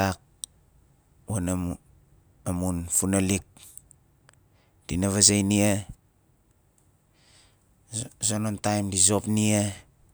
wana mu- amun funalik dina vaze nia a zonon taim di zop nia